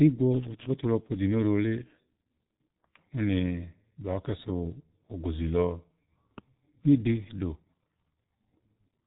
Ìgbɔ butu bɔ̀tu lɔ poɖìnì òɖo lɔ wulè ùni bàá kɛ so ògòzè lɔ nìɖe